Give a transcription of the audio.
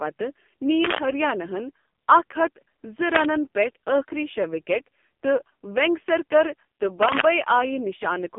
پتہٕ ، نِیہ ہریاناہن اکھ ہتھ زٕ رنن پیٹھ آخری شٚے ِوکیٹ تہٕ ویٚنگسرکَر تہٕ بمبئی آیہ نِشانہٕ